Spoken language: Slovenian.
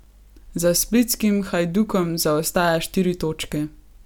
Za splitskim Hajdukom zaostaja štiri točke.